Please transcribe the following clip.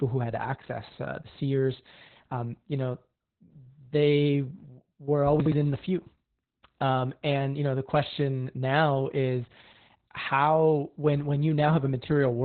who had access, uh, the seers, um, you know, they were always in the few. Um, and you know, the question now is how when when you now have a material